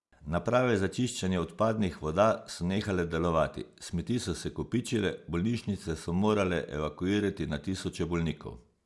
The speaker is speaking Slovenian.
Naprave za čiščenje odpadnih voda so nehale delovati, smeti so se kopičile, bolnišnice so morale evakuirati na tisoče bolnikov.